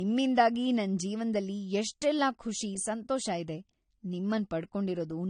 ನಿಮ್ಮಿಂದಾಗಿ ನನ್‌ ಜೀವನ್ದಲ್ಲಿ ಎಷ್ಟೆಲ್ಲ ಖುಷಿ, ಸಂತೋಷ ಇದೆ. ನಿಮ್ಮನ್‌ ಪಡ್ಕೊಂಡಿರದು